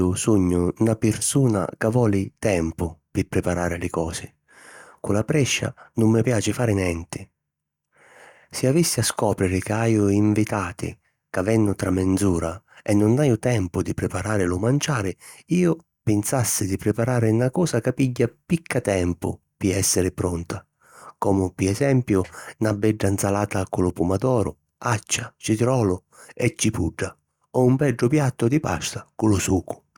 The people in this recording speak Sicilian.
sugnu na pirsuna ca voli tempu pi priparari li cosi, cu la prescia nun mi piaci fari nenti. Si avissi a scopriri ca haju invitati ca vennu tra menz’ura e nun haju tempu di priparari lu manciari, iu pinsassi di priparari na cosa ca pigghia picca tempu pi èssiri pronta, comu pi esempiu na bedda nsalata cu lu pumadoru, accia, citrolu e cipudda o un beddu piattu di pasta cu lu sucu.